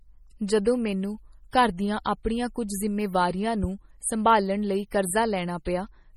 ਜਦੋਂ ਮੈਨੂੰ ਘਰ ਦੀਆਂ ਆਪਣੀਆਂ ਕੁੱਝ ਜ਼ਿੰਮੇਵਾਰੀਆਂ ਨੂੰ ਸੰਭਾਲਣ ਲਈ ਕਰਜ਼ਾ ਲੈਣਾ ਪਿਆ